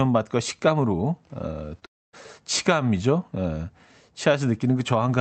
맛과 식감으로 어, 치감이죠. 예, 치아에서 느끼는 그 저항감으로